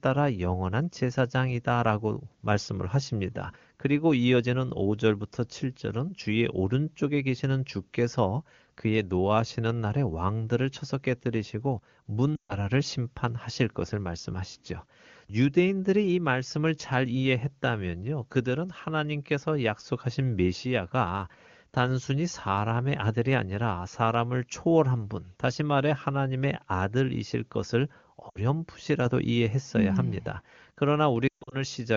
따라 영원한 제사장이다라고 말씀을 하십니다. 그리고 이어지는 5절부터 7절은 주의 오른쪽에 계시는 주께서 그의 노하시는 날에 왕들을 쳐서 깨뜨리시고 문 나라를 심판하실 것을 말씀하시죠. 유대인들이 이 말씀을 잘 이해했다면요. 그들은 하나님께서 약속하신 메시아가 단순히 사람의 아들이 아니라 사람을 초월한 분, 다시 말해 하나님의 아들이실 것을 어렴풋이라도 이해했어야 음. 합니다. 그러나 우리가 오늘 시작에도